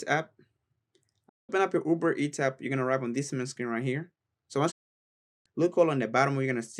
app. open up your Uber Eats app, you're going to arrive on this screen right here. So once look all on the bottom where you're going to